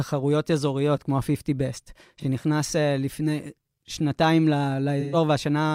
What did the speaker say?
בתחרויות אזוריות, כמו ה-50 best, שנכנס אה, לפני שנתיים ל- לאזור, והשנה